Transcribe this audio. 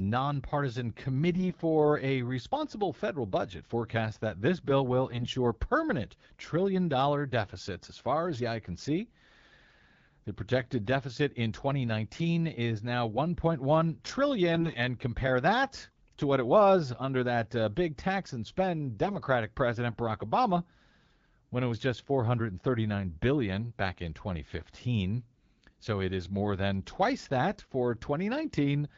nonpartisan Committee for a Responsible Federal Budget forecasts that this bill will ensure permanent trillion dollar deficits. As far as the eye can see, the projected deficit in 2019 is now 1.1 trillion, and compare that to what it was under that uh, big tax and spend Democratic President Barack Obama when it was just 439 billion back in 2015. So it is more than twice that for 2019